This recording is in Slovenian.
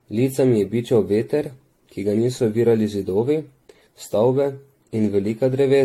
Lica mi je bičal veter, ki ga niso ovirali zidovi, stavbe in velika drevesa.